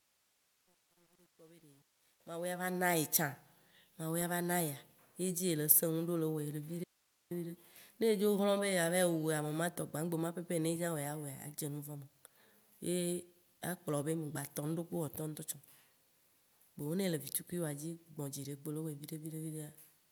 le wɔe viɖe viɖe viɖe kpɔ be Mawu lava na yetsã. Mawu ya va na yea, ye dzi ele sẽ ŋu ɖo le wɔe, viɖe viɖe. Ne edzo hlɔ̃ be yea va yi wɔe amematɔ, gbãgbema pɛpɛpɛ yi ye tsã wɔe yia awɔea, adze nu vɔ̃ me. Ye akplɔ wo be mgba tɔ ŋɖekpe wɔtɔ ŋtɔtsã o. Boŋ ne ele vitukui woa dzi, gbɔ̃dziɖe kpo le wɔe viɖe viɖe viɖea,